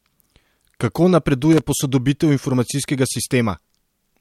Kako napreduje posodobitev informacijskega sistema?